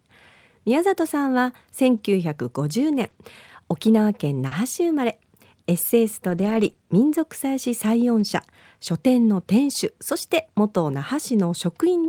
宮里さんは1950年沖縄県那覇市生まれエッセイストであり民族祭祀採用者書店の店主そして元那覇市の職員